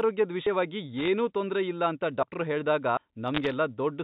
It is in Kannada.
ಆರೋಗ್ಯದ್ ವಿಷ್ಯವಾಗಿ ಏನೂ ತೊಂದ್ರೆಯಿಲ್ಲ ಅಂತ ಡಾಕ್ಟ್ರು ಹೇಳ್ದಾಗ ನಮ್ಗೆಲ್ಲ ದೊಡ್ಡ್